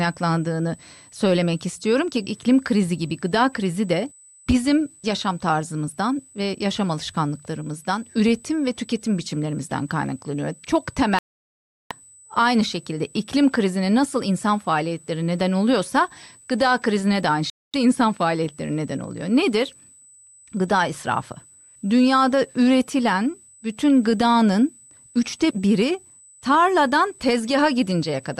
kaynaklandığını söylemek istiyorum ki iklim krizi gibi gıda krizi de bizim yaşam tarzımızdan ve yaşam alışkanlıklarımızdan, üretim ve tüketim biçimlerimizden kaynaklanıyor. Çok temelde Aynı şekilde iklim krizine nasıl insan faaliyetleri neden oluyorsa gıda krizine de aynı şekilde insan faaliyetleri neden oluyor. Nedir? Gıda israfı. Dünyada üretilen bütün gıdanın üçte biri tarladan tezgaha gidinceye kadar